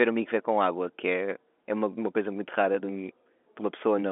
ver um micro com água, que é, é uma, uma coisa muito rara de mim que uma pessoa não